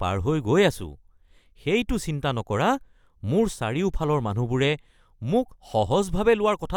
পাৰ হৈ গৈ আছো সেইটো চিন্তা নকৰা মোৰ চাৰিওফালৰ মানুহবোৰে মোক সহজভাৱে লোৱাৰ